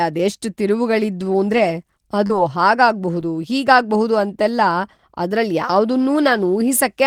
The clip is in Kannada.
ಅದೆಷ್ಟ್‌ ತಿರುವುಗಳಿದ್ವೂಂದ್ರೆ ಅದು ಹಾಗಾಗ್ಬಹುದು, ಹೀಗಾಗ್ಬಹುದು ಅಂತೆಲ್ಲ ಅದ್ರಲ್ಯಾವ್ದನ್ನೂ ನಾನ್ ಊಹಿಸಕ್ಕೇ